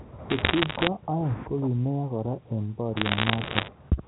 Chetubjo aeng kokimeiyo kora eng boryonotok.